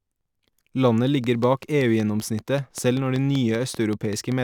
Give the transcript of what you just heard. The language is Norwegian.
Landet ligger bak EU-gjennomsnittet, selv når de nye østeuropeiske